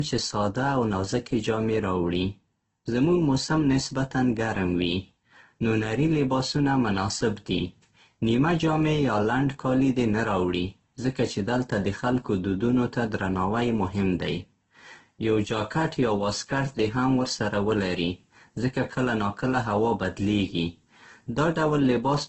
چې ساده، او نازکې جامې راوړي. زموږ موسم نسبتاً ګرم وي، نو نري لباسونه مناسب دي. نیمه جامې یا لنډ کالې دې نه راوړي، ځکه چې دلته د خلکو دودونو ته درناوی مهم دی. یو جاکټ یا واسکټ دې هم ورسره ولري، ځکه کله ناکله هوا بدلېږي. دا ډول لباس